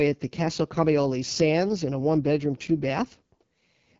at the Castle Kamaole Sands in a one bedroom, two bath.